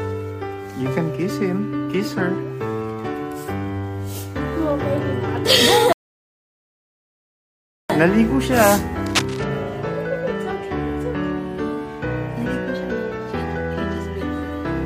him. Kiss her. Oh, Naligo siya.